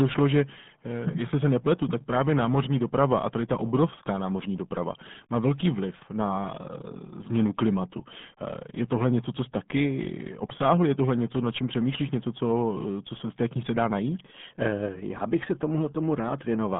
došlo, že eh, jestli se nepletu, tak právě námořní doprava, a tady ta obrovská námořní doprava, má velký vliv na eh, změnu klimatu. Eh, je tohle něco, co jsi taky obsáhl? Je tohle něco, nad čím přemýšlíš? Něco, co, co se v té knize dá najít? Já bych se tomuhle tomu rád věnoval,